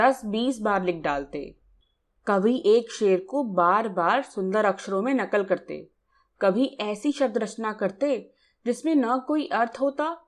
दस बीस बार लिख डालते कभी एक शेर को बार बार सुंदर अक्षरों में नकल करते कभी ऐसी शब्द रचना करते जिसमें न कोई अर्थ होता